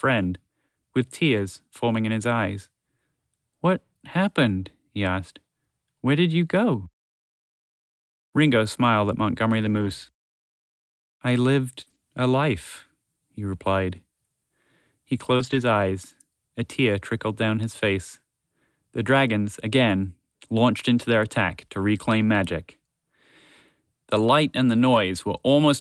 friend, with tears forming in his eyes. What happened? he asked. Where did you go? Ringo smiled at Montgomery the Moose. I lived a life, he replied. He closed his eyes. A tear trickled down his face. The dragons, again, launched into their attack to reclaim magic. The light and the noise were almost